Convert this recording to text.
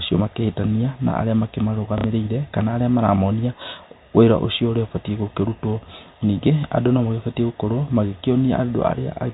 makĩhĩtania na arĩa mamarũgamĩrĩire kana arĩa maramonia wĩra ũcio ũrĩa ũbatiĩ kũrutwo. Ningĩ, andũ nomagĩbatiĩ gũkorwo makĩonia andũ arĩa